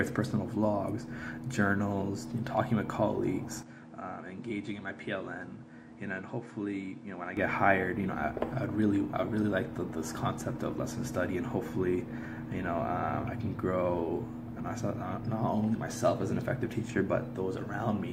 it's personal vlogs, journals, you know, talking with colleagues, uh, engaging in my PLN, you know, and hopefully, you know, when I get hired, you know, I, I really, I really like the, this concept of lesson study, and hopefully, you know, um, I can grow myself, not only myself as an effective teacher, but those around me,